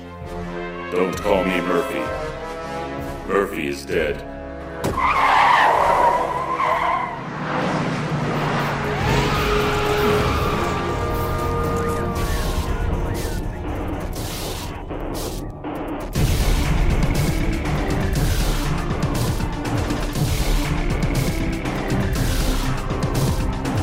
Don't call me Murphy. Murphy is dead.